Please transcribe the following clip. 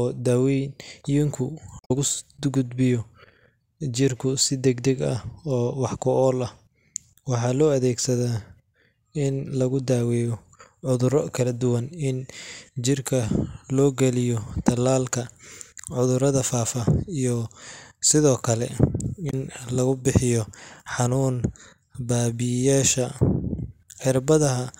daawooyinka loogu gudbiyo jirka si degdeg ah oo wax ku ool ah. Waxaa loo adeegsadaa in lagu daweeyo cudurro kala duwan, in jirka loo galiyo tallaalka cudurada faafa, iyo sidoo kale in lagu bixiyo xanuun baabi’iyeyaasha. Cirbadaha